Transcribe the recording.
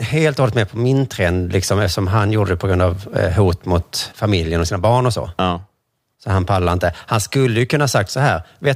helt och hållet med på min trend liksom, eftersom han gjorde det på grund av eh, hot mot familjen och sina barn och så. Ja. Så han pallar inte. Han skulle ju kunna sagt så här. Vet